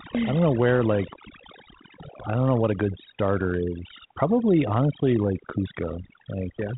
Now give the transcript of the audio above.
I don't know where like I don't know what a good starter is. Probably honestly like Cusco. Like yeah.